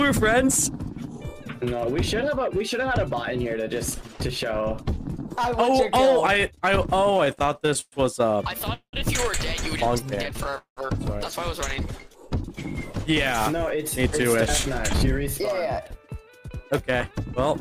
We're friends. No, we should have a, we should have had a bot in here to just to show. I oh, oh, I, I, oh, I thought this was, uh... I thought if you were dead, you would just be dead forever. Sorry. That's why I was running. Yeah. No, it's, me too it's knives. You respawn. Yeah, Okay. Well,